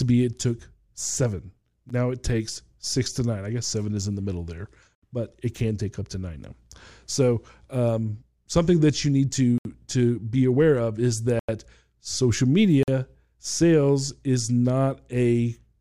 to be it took seven. Now it takes six to nine. I guess seven is in the middle there, but it can take up to nine now. So um, something that you need to to be aware of is that social media sales is not a